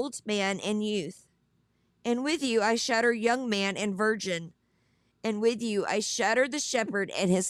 old man and youth, and with you I shatter young man and virgin and with you I shattered the shepherd and his